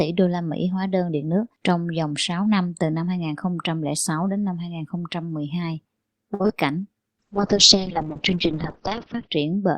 tỷ đô la Mỹ hóa đơn điện nước trong vòng 6 năm từ năm 2006 đến năm 2012. Bối cảnh WaterSense là một chương trình hợp tác phát triển